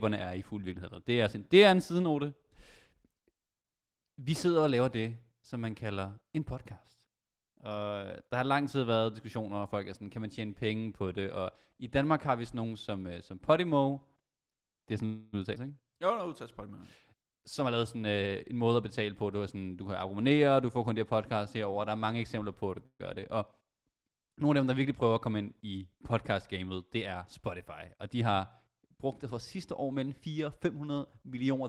er i fuld virkelighed. Det er, altså, det er en sidenote. Vi sidder og laver det, som man kalder en podcast. Og der har lang tid været diskussioner, og folk er sådan, kan man tjene penge på det? Og i Danmark har vi sådan nogen som, øh, som Podimo, det er sådan en udtalelse, ikke? Jo, der er udtalelse Podimo. Som har lavet sådan øh, en måde at betale på. Det var sådan, du kan abonnere, du får kun det her podcast herover. Der er mange eksempler på, at du gør det. Og nogle af dem, der virkelig prøver at komme ind i podcast-gamet, det er Spotify. Og de har brugte for sidste år mellem 400 500 millioner